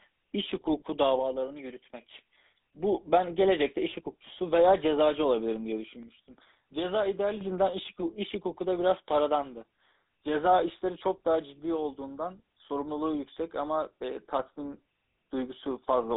iş hukuku davalarını yürütmek. Bu ben gelecekte iş hukukçusu veya cezacı olabilirim diye düşünmüştüm. Ceza idealizmden iş, huku- iş hukuku da biraz paradandı. Ceza işleri çok daha ciddi olduğundan sorumluluğu yüksek ama e, tatmin duygusu fazla